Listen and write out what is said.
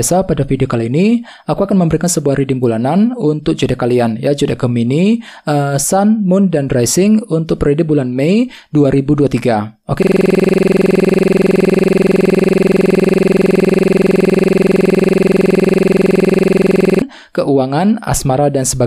biasa pada video kali ini aku akan memberikan sebuah reading bulanan untuk jodoh kalian ya, jodoh Gemini, uh, Sun, Moon dan Rising untuk periode bulan Mei 2023. Oke, okay? keuangan, asmara dan